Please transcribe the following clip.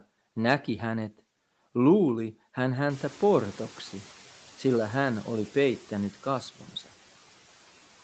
näki hänet, luuli hän häntä portoksi, sillä hän oli peittänyt kasvonsa.